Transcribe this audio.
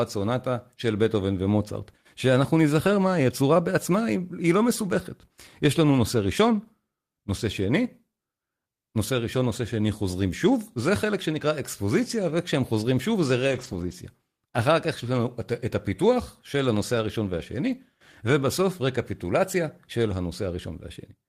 סונטה של בטהובן ומוצרט. שאנחנו נזכר מה היא, הצורה בעצמה היא, היא לא מסובכת. יש לנו נושא ראשון, נושא שני, נושא ראשון, נושא שני חוזרים שוב, זה חלק שנקרא אקספוזיציה, וכשהם חוזרים שוב זה רה-אקספוזיציה. אחר כך יש לנו את הפיתוח של הנושא הראשון והשני, ובסוף רקפיטולציה של הנושא הראשון והשני.